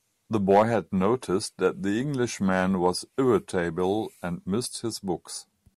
The boy had noticed that the Englishman was irritable, and missed his books.